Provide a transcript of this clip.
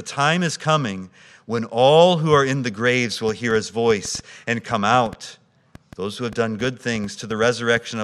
time is coming when all who are in the graves will hear his voice and come out, those who have done good things to the resurrection